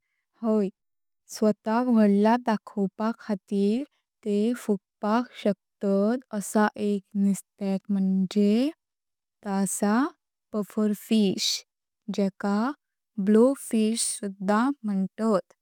हाय, स्वातक दाखोवपाखातीर तेह फुगपाक शकतात आसा एक निस्त्याक म्हणजे त आसा पफरफिश जेका बोलवफिश सुद्धा म्हांतात।